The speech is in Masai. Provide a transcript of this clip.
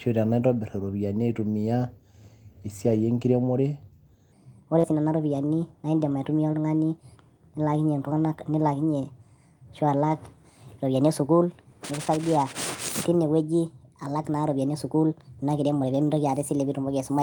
ashu tenaitayu iropiyiani aitumia apik enkiremore, ore sii nena ropiyiani naa idim aitumia oltungani nilaakinye, ashu alak iropiyiani esukuul, nikisaidia teine wueji alak iropiyiani esukuul. pee itumoki aisuayu